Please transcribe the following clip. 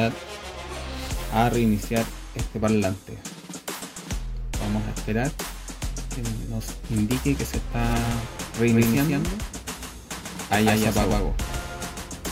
a reiniciar este parlante. Vamos a esperar que nos indique que se está reiniciando. Ahí ya se apagó.